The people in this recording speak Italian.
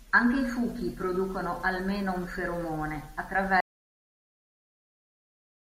Anche i fuchi producono almeno un feromone, attraverso